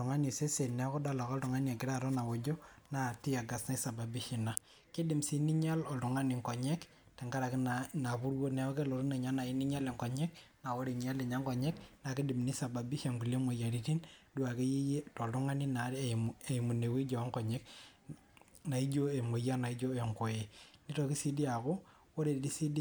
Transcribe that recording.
oltung'ani osesen neeku idol ake oltung'ani egira aton aojo naa tear gas naisabisha ina. Kiidim sii niinyal oltung'ani nkonyek tenkaraki naa ina puruo neeku kelotu ninye nai niinyal nkonyek, naa ore iinyal nye nkonyek naake iidim nisababisha nkulie moyiaritin duo akeyieyie toltung'ani naa re eimu eimu ina wueji oo nkonyek naijo emoyian naijo enkoye. Nitoki sii dii aaku ore dii siinye